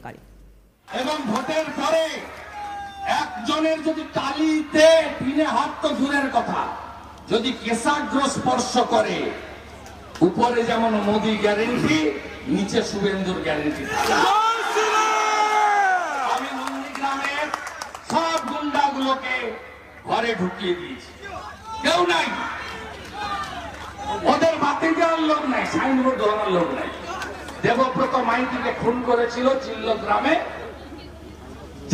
অধিকারী এবং ভোটের পরে একজনের যদি কালিতে টিনে হাত তো দূরের কথা যদি কেশাগ্র স্পর্শ করে উপরে যেমন মোদি গ্যারেন্টি নিচে শুভেন্দুর গ্যারেন্টি আমি নন্দীগ্রামের সব গুন্ডাগুলোকে ঘরে ঢুকিয়ে দিয়েছি কেউ নাই ওদের বাতি দেওয়ার লোক নাই সাইনবোর্ড ধরার লোক নাই দেবব্রত মাইতিকে খুন করেছিল চিল্ল গ্রামে